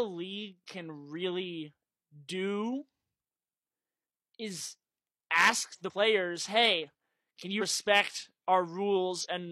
league can really do is ask the players, hey, can you respect our rules and